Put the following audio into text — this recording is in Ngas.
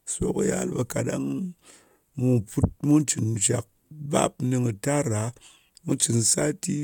So kɨ yal ɓe kaɗang mu, put mu cɨn shak bap ner kɨ tar a, ɓe